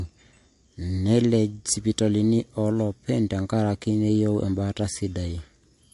negelj sipitalini ooloopeny tenkaraki neyieu embaata sidai